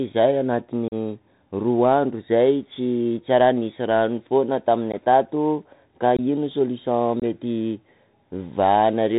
zahay anatin'ny roa andro zay ts- tsa raha nisy rano foana taminay tato ka ino solution mety, vahanareo